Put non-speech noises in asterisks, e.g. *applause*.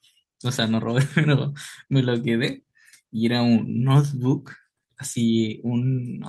O sea, no robé, *laughs* pero me lo quedé. Y era un notebook, así, un, no